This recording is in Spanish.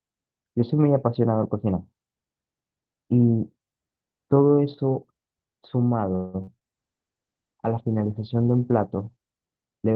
Yo soy muy apasionado al cocinar. Y Todo eso sumado a la finalización de un plato le